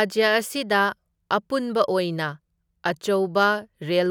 ꯔꯥꯖ꯭ꯌ ꯑꯁꯤꯗ ꯑꯄꯨꯟꯕ ꯑꯣꯏꯅ ꯑꯆꯧꯕ